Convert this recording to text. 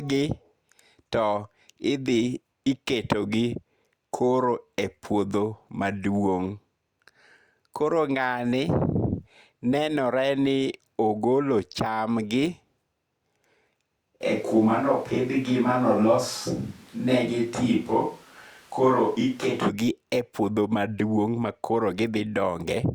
to ithi iketogi koro e puotho maduong', koro nga'ni nenore ni ogolo chamgi e kuma ne opithgie manlosnegi tipo, koro iketogie e puotho maduong' ma koro githi dongi'e